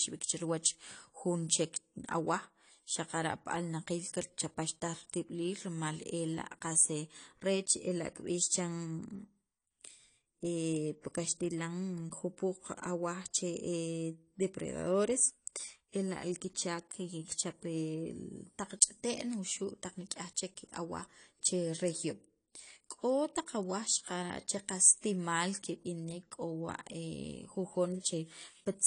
b'iik chi riwach jun chek awaj, xaqara' pi alnaqiil kirchapixtaj ritib'iliil ela' kib'ix chiran pi kaxtilan jupuuq awaj che depredadores ela' kichaak kikchap taq ch'ite'n wuxu' taq nik'yaj chek awaj che re juyob', k'o taq awaj xaqara' che qas timaal keb'inek k'o wa' jujon che pi